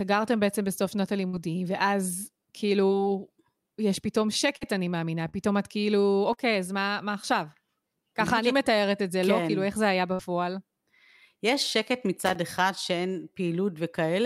סגרתם בעצם בסוף שנת הלימודים, ואז כאילו, יש פתאום שקט, אני מאמינה, פתאום את כאילו, אוקיי, אז מה, עכשיו? ככה אני מתארת את זה, לא כן. כאילו איך זה היה בפועל. יש שקט מצד אחד שאין פעילות וכאלה,